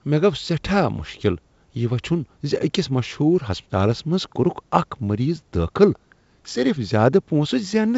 مےٚ گوٚو سیٹھاہ مشکل یہ وٕچھُن ز أکس مشہور ہسپتالس منز کوٚرکھ اکھ مریض داخل صرف زیادٕ پونسہٕ زیننہٕ